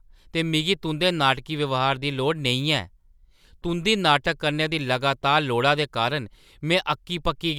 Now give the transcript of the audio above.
ते मिगी तुंʼदे नाटकी ब्यहार दी लोड़ नेईं ऐ। तुंʼदी नाटक करने दी लगातार लोड़ा दे कारण में अक्की-पक्की